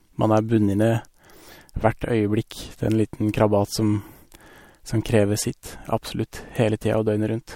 Man er bundet ned hvert øyeblikk til en liten krabat som som krever sitt, absolutt hele tida og døgnet rundt.